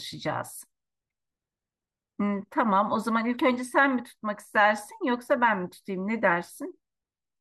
çalışacağız. Hmm, tamam. O zaman ilk önce sen mi tutmak istersin yoksa ben mi tutayım? Ne dersin?